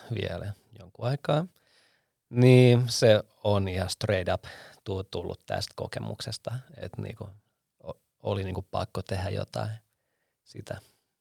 vielä jonkun aikaa, niin se on ihan straight up tullut tästä kokemuksesta, että niinku oli niin kuin pakko tehdä jotain sitä